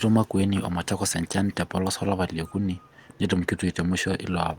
Makueni o Machakos enchan te polos olapa liokuni netum Kitui temusho ilo apa.